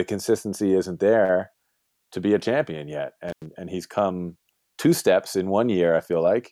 the consistency isn't there to be a champion yet. And and he's come two steps in one year. I feel like,